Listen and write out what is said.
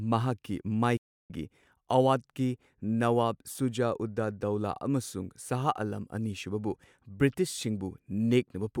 ꯃꯍꯥꯛꯀꯤ ꯃꯥꯏꯀꯩꯗꯒꯤ ꯑꯋꯥꯙꯀꯤ ꯅꯋꯥꯕ ꯁꯨꯖꯥ ꯎꯗ ꯗꯥꯎꯂꯥ ꯑꯃꯁꯨꯡ ꯁꯥꯍ ꯑꯥꯂꯝ ꯑꯅꯤ ꯁꯨꯕꯕꯨ ꯕ꯭ꯔꯤꯇꯤꯁꯁꯤꯡꯕꯨ ꯅꯦꯛꯅꯕ